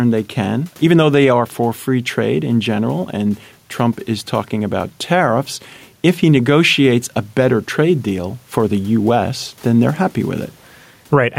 they can, even though they are for free trade in general. And Trump is talking about tariffs. If he negotiates a better trade deal for the U.S., then they're happy with it. Right. I